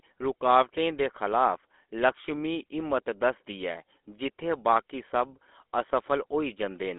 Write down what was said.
रकावटें दे खलाफ लक्ष्मी हिम्मत दसदी ऐ, जित्थै बाकी सब असफल होई जंदे